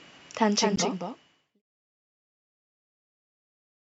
Tan Cheng Bock Lim Tiong Ghee and Ellice Handy